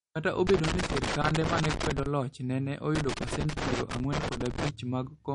Kata obedo ni sirkande ma ne kwedo lochne ne oyudo pasent piero ang'wen kod abich mag